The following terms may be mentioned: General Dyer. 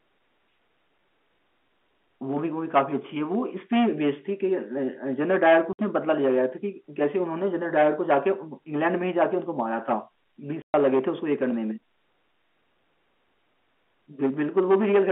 वो भी मूवी काफी अच्छी है वो इस पे बेस्ड थी कि अ, जनरल डायर को उसमें बदला लिया गया था कि कैसे उन्होंने जनरल डायर को जाके इंग्लैंड में ही जाके उनको मारा था बीस साल लगे थे उसको ये करने में बिल- बिल्कुल वो भी रियल